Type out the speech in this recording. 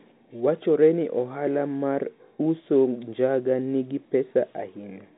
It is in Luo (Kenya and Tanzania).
wachore ni ohala mar uso njaga nigi pesa ahinya